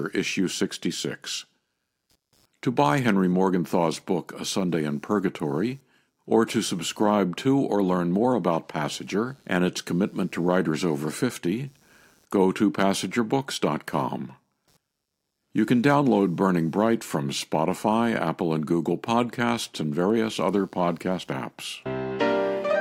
issue 66. To buy Henry Morgenthau's book, A Sunday in Purgatory, or to subscribe to or learn more about Passager and its commitment to writers over 50, go to PassagerBooks.com. You can download Burning Bright from Spotify, Apple and Google Podcasts, and various other podcast apps.